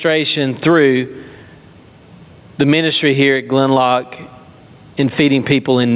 illustration through the ministry here at Glenloch in feeding people in